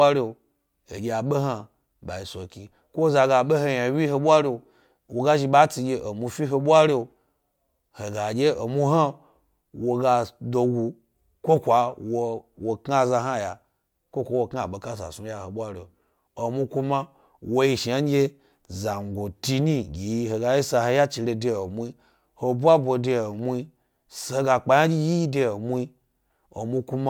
ɓwari o, eɗye-abe- yina bmasnu. Ko za ga ɓe he ynawyi ɓwari o, woga shiba tsi ɗyebemufi he ɓwari o, wo ga zhiba tsi ɗye enufihe ɓwari o, he ga ɗye emu hna wa ga do gu ko kwa wo kna aza bina ya. Emu kuma wo yi shnam ɗye zangoti n, he ga isa he yachire de mu, he ɓwaɓo de emu, se ga pka ynadyi de emu kuma